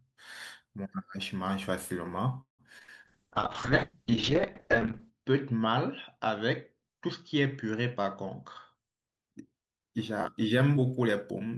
mon je mange facilement. Après, j'ai un peu de mal avec tout ce qui est purée par contre. J'a- J'aime beaucoup les pommes